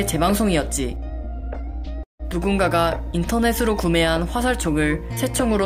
재방송이었지. 누군가가 인터넷으로 구매한 화살촉을 새총으로